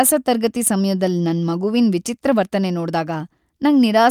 ತರ್ಗತಿ ಸಮ್ಯದಲ್ ನನ್ ಮಗುವಿನ್ ವಿಚಿತ್ರ ವರ್ತನೆ ನೋಡ್ದಾಗ ನಂಗ್ ನಿರಾಸೆ